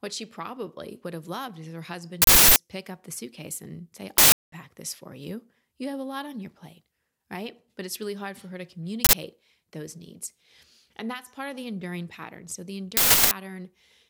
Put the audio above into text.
What she probably would have loved is her husband to just pick up the suitcase and say, I'll unpack this for you. You have a lot on your plate right? But it's really hard for her to communicate those needs. And that's part of the enduring pattern. So the enduring pattern